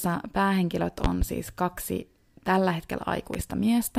päähenkilöt on siis kaksi tällä hetkellä aikuista miestä,